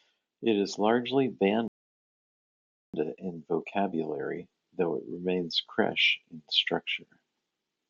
It is largely Banda in vocabulary, though it remains Kresh in structure.